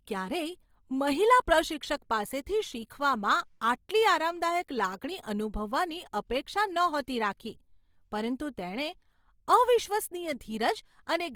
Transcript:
ક્યારેય મહિલા પ્રશિક્ષક પાસેથી શીખવામાં આટલી આરામદાયક લાગણી અનુભવવાની અપેક્ષા નહોતી રાખી, પરંતુ તેણે અવિશ્વસનીય ધીરજ અને